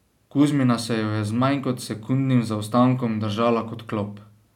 Kuzmina se jo je z manj kot sekundnim zaostankom držala kot klop.